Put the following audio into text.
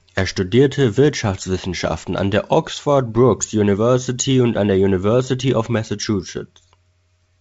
Er studierte Wirtschaftswissenschaften an der Oxford Brookes University und an der University of Massachusetts.